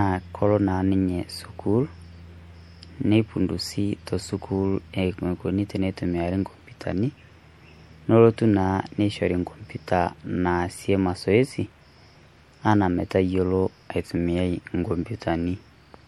kelo naa ninye sukuul nifundishai te sukuul eneikuni teneitumiai Enkomputani nelotu naa neishori enkomputa naasie mazoezi enaa metayiolo aitumiya enkomputani.